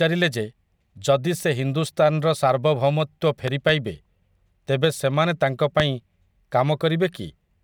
ପଚାରିଲେ ଯେ ଯଦି ସେ ହିନ୍ଦୁସ୍ତାନର ସାର୍ବଭୌମତ୍ୱ ଫେରି ପାଇବେ ତେବେ ସେମାନେ ତାଙ୍କ ପାଇଁ କାମ କରିବେ କି